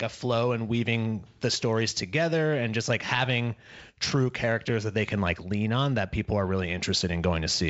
a flow and weaving the stories together and just like having true characters that they can like lean on that people are really interested in going to see.